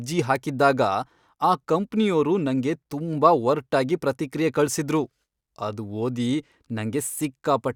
ಅರ್ಜಿ ಹಾಕಿದ್ದಾಗ ಆ ಕಂಪ್ನಿಯೋರು ನಂಗೆ ತುಂಬಾ ಒರ್ಟಾಗಿ ಪ್ರತಿಕ್ರಿಯೆ ಕಳ್ಸಿದ್ರು, ಅದ್ ಓದಿ ನಂಗೆ ಸಿಕ್ಕಾಪಟ್ಟೆ